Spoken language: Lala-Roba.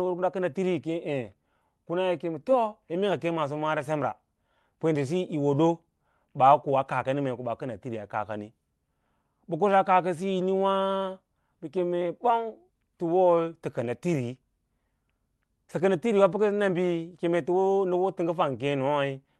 woɗ ko ɗa kəna tiri eẽ kuna yi kem to mee kə maaso mava semra kwenɗe kiyi wo yi woɗo baa koa kaaka ni mee ko ɓa a kəna tiri a kaakani ɓə kosaa kaa kasiyi ni wá ɓə keme ɓong tə wo tə kəna tiri, kəna tiri pə kənə na bi yi keme tə wo tə ngə fang keinei